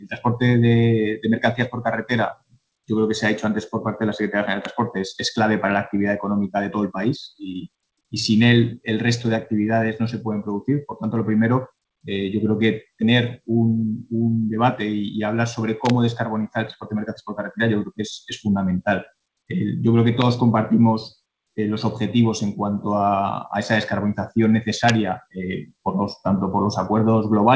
el transporte de, mercancías por carretera, yo creo que se ha hecho antes por parte de la Secretaría General de Transportes, es clave para la actividad económica de todo el país y, sin él el resto de actividades no se pueden producir. Por tanto, lo primero, eh, yo creo que tener un, debate y, hablar sobre cómo descarbonizar el transporte de mercancías por carretera, yo creo que es fundamental. Eh, yo creo que todos compartimos eh, los objetivos en cuanto a, esa descarbonización necesaria, eh, por los, tanto por los acuerdos globales,